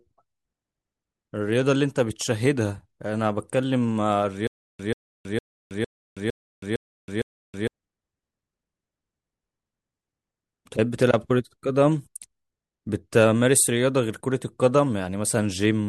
الرياضة اللي انت بتشاهدها انا بتكلم آه، الرياضة بتحب تلعب كرة القدم بتمارس رياضة غير كرة القدم يعني مثلا جيم